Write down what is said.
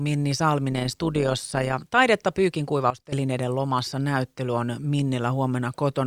Minni Salminen studiossa ja taidetta pyykinkuivaustelineiden lomassa näyttely on Minnillä huomenna kotona